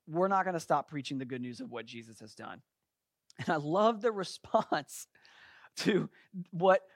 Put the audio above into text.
We're not going to stop preaching the good news of what Jesus has done. And I love the response to what